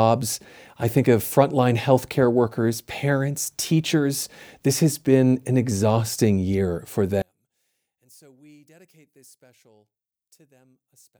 jobs. I think of frontline healthcare workers, parents, teachers. This has been an exhausting year for them. And so we dedicate this special to them